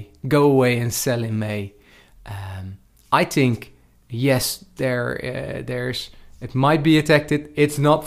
go away and sell in May. Um, I think yes, there uh, there's it might be a It's not